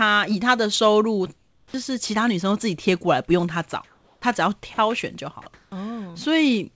他以他的收入，就是其他女生自己贴过来，不用他找，他只要挑选就好了。哦，所以。